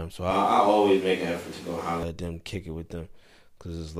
So I, I always make an effort to go holler at them, kick it with them. Cause it's